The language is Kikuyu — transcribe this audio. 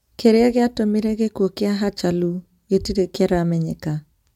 Kĩrĩa kĩatumire gĩkuo kĩa Hachalu gĩtirĩ kĩramenyeka